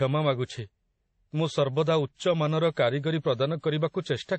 କ୍ଷମା ମାଗୁଛି, ମୁଁ ସର୍ବଦା ଉଚ୍ଚ ମାନର କାରିଗରୀ ପ୍ରଦାନ କରିବାକୁ ଚେଷ୍ଟା